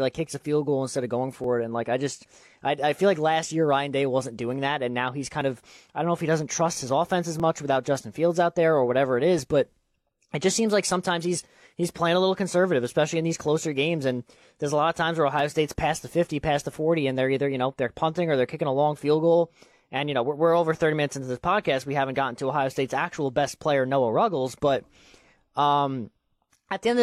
like kicks a field goal instead of going for it. And like, I just, I, I feel like last year Ryan Day wasn't doing that, and now he's kind of, I don't know if he doesn't trust his offense as much without Justin Fields out there or whatever it is, but it just seems like sometimes he's he's playing a little conservative, especially in these closer games. And there's a lot of times where Ohio State's past the 50, past the 40, and they're either you know they're punting or they're kicking a long field goal. And you know we're, we're over 30 minutes into this podcast, we haven't gotten to Ohio State's actual best player, Noah Ruggles. But um, at the end of